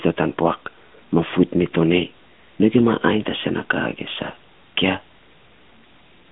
mito tan puak, mam fuit mito nei, nyo gima ai ta sen na ka ge saa. Kia,